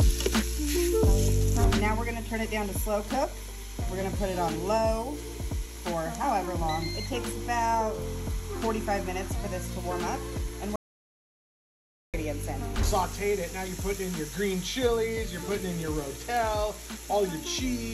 up. Now we're gonna turn it down to slow cook. We're gonna put it on low for however long. It takes about 45 minutes for this to warm up and we're ingredients in. Sauteed it, now you're putting in your green chilies, you're putting in your rotel, all your cheese,